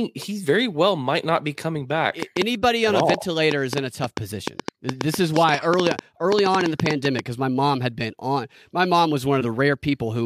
he very well might not be coming back. Anybody on a all. ventilator is in a tough position. This is why early early on in the pandemic, because my mom had been on. My mom was one of the rare people who